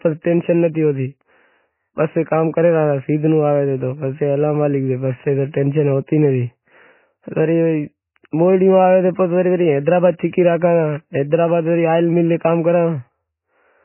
پسے الا مالک سے ٹینشن نتھی ہوتی پسے موڑیوں آویں تو حیدرآباد چھکی راکھاں حیدرآباد ری آئل مل تی کام کراں